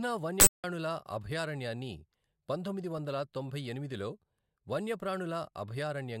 వన్యప్రాణుల అభయారణ్యాన్ని పంతొమ్మిది వందల తొంభై ఎనిమిదిలో వన్యప్రాణుల అభయారణ్యంగా